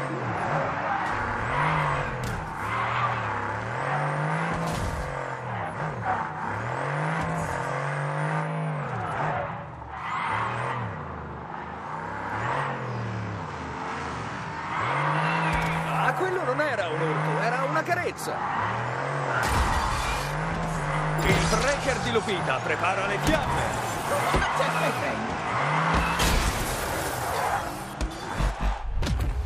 salvezza. Il breaker di Lupita prepara le fiamme.